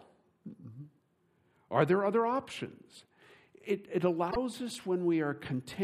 Are there other options? It, it, allows us when we are content,